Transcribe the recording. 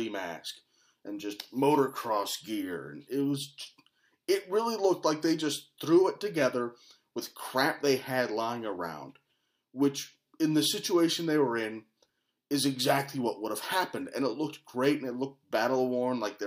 mask and just motocross gear and it was it really looked like they just threw it together with crap they had lying around, which, in the situation they were in, is exactly what would have happened. And it looked great and it looked battle worn, like there